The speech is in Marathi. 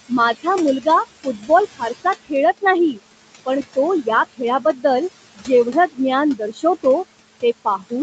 माझा मुलगा फुटबॉल फारसा खेळत नाही पण तो या खेळाबद्दल जेवढं ज्ञान दर्शवतो ते पाहून